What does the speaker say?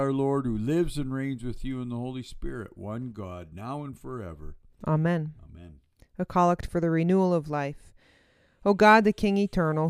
our Lord, who lives and reigns with you in the Holy Spirit, one God, now and forever. Amen. Amen. A collect for the renewal of life. O God, the King eternal,